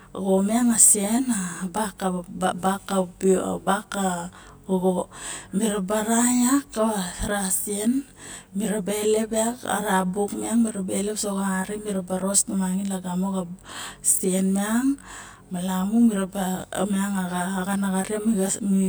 a baka xo miraba ra vak miang miraba elep vak ara buk miang miraba ros tomangan a sien malamuu miraba ilep axan a xari